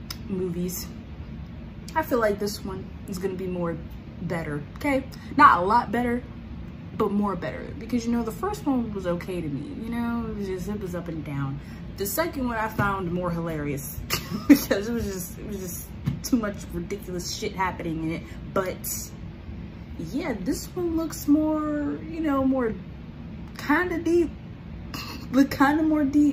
movies, I feel like this one is gonna be more better, okay? Not a lot better, but more better. Because you know, the first one was okay to me, you know? It was just, it was up and down. The second one I found more hilarious because it was just, it was just too much ridiculous shit happening in it. But yeah, this one looks more, you know, more kind of deep, but kind of more deep.